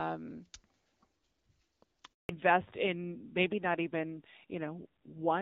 um, invest in maybe not even, you know, one